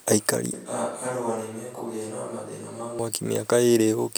Aikari a Arũa nĩ makũgĩa na mathĩna ma mwaki mĩaka ĩĩrĩ